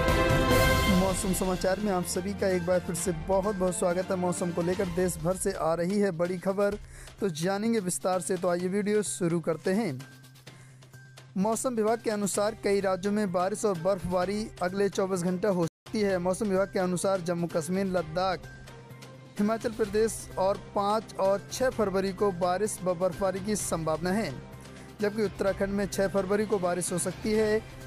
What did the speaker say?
मौसम समाचार में आप सभी का एक बार फिर से बहुत बहुत स्वागत है मौसम को लेकर देश भर से आ रही है बड़ी खबर तो जानेंगे विस्तार से तो आइए वीडियो शुरू करते हैं मौसम विभाग के अनुसार कई राज्यों में बारिश और बर्फबारी अगले 24 घंटा हो सकती है मौसम विभाग के अनुसार जम्मू कश्मीर लद्दाख हिमाचल प्रदेश और पाँच और छः फरवरी को बारिश व बर्फबारी की संभावना है जबकि उत्तराखंड में छः फरवरी को बारिश हो सकती है